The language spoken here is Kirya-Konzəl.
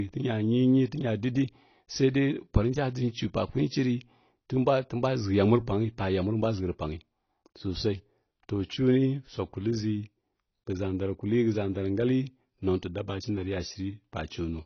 tənya nə nə tə nya dədə sai dai pwa rəniə dʒə nawə pa huci rə tə nbwa- təmbwa ʒəghə yamwi rə pwanə pa yamwi rə mbwa ʒəghə rə pwanəghə sosai, to cuni swa kullə ʒə həʒa ndarə kullə həʒa ndawə ngalləy noty daba shi na rəya shiru pa cuno.